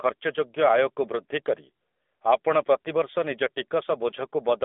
ଖର୍ଚ୍ଚଯୋଗ୍ୟ ଆୟକୁ ବୃଦ୍ଧି କରି, ଆପଣ ପ୍ରତିବର୍ଷ ନିଜ ଟିକସ ବୋଝକୁ